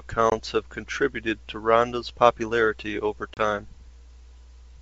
accounts have contributed to Ronda's popularity over time.